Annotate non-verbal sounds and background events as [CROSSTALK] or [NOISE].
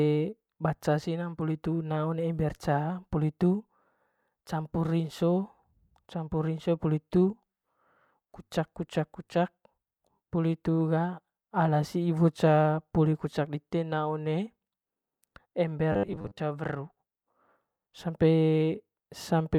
one main baca [UNINTELLIGIBLE] [UNINTELLIGIBLE] poli hitu na one ember ca poli hitu campur rinso campur rinso poli hitu kucak kucak kucak poli hitu ga [UNINTELLIGIBLE] iwo poli kucak dite na one ember iwo ca ceru sampe sampe